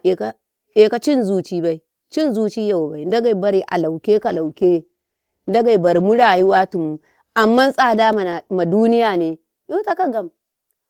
ehk, ehka cin zucibai, cin zuci 'yawabai Ndagei bare alauke ka lauke, Ndagei barmu rayuwatimu, amman tsada ma duniyane 'yutakagam